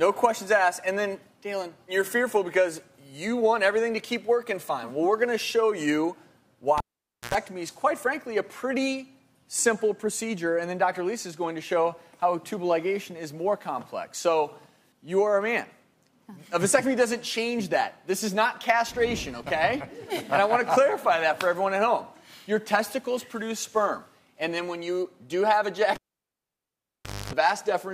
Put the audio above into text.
No questions asked. And then, Dalen, you're fearful because you want everything to keep working fine. Well, we're going to show you why vasectomy is, quite frankly, a pretty simple procedure, and then Dr. Lisa is going to show how tubal ligation is more complex. So you are a man. A vasectomy doesn't change that. This is not castration, okay? and I want to clarify that for everyone at home. Your testicles produce sperm, and then when you do have ejaculation, vas deferens